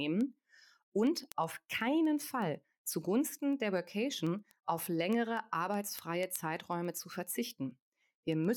nehmen und auf keinen Fall zugunsten der Workation auf längere arbeitsfreie Zeiträume zu verzichten. Wir